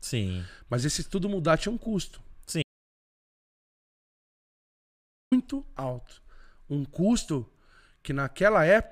Sim. Mas esse tudo mudar tinha um custo. Sim, muito alto. Um custo que naquela época